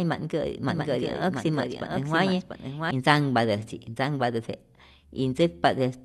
ma't nkä'ti, ma't nkäti äj äksi, ma'tzpa't äj waye y ntzanhpati'äjtzi ntzampatä't jete y ntzäkpa't este